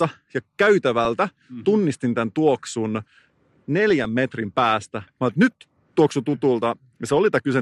ja käytävältä mm. tunnistin tämän tuoksun neljän metrin päästä. Mä olet, nyt tuoksu tutulta, ja se oli tämä kyseinen